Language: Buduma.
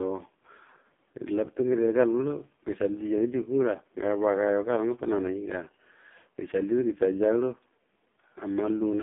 do lartə ngəde galdo gəshal diga ngadi fura ga bagayo gal nga funanaigo gəshal dirə gəshal gado amma gal